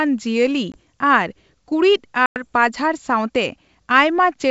ᱟᱱ ᱡᱤᱭᱟᱹᱞᱤ ᱟᱨ ᱠᱩᱲᱤᱫ ᱯᱟᱡᱷᱟᱲ ᱥᱟᱣᱛᱮ ᱟᱭᱢᱟ